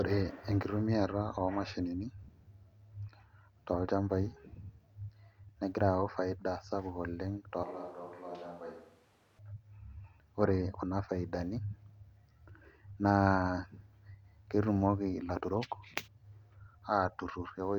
Ore enkitumiata omashinini tolchambai negira ayau faida sapuk oleng' toolaturok lolchmabai ore kuna faidani naa ketumoki ilaturok aatuturr ewuei